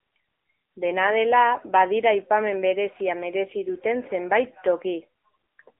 Dena dela, badira aipamen berezia merezi duten zenbait toki.